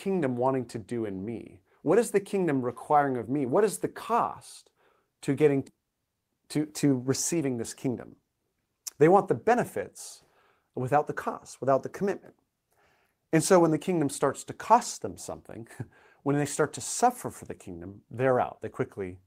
kingdom wanting to do in me? What is the kingdom requiring of me? What is the cost to getting to, to receiving this kingdom? They want the benefits without the cost, without the commitment. And so when the kingdom starts to cost them something, When they start to suffer for the kingdom, they're out. They quickly